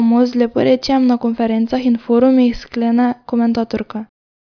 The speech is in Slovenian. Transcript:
samo z leporečjem na konferencah in forumih, sklene komentatorka.